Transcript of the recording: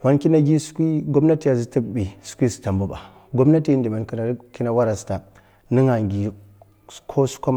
man kin gi skwi gwamnati a' zhe tebbi sata a' mbiba gwamnatidi man kiraka sata ninga a' ko skwa'a,